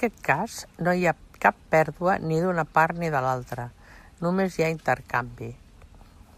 aquest cas, no hi ha cap pèrdua ni d'una part ni de l'altra, només hi ha intercanvi.